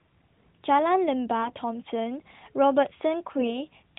Jalan Lembah Thomson Robertson Quay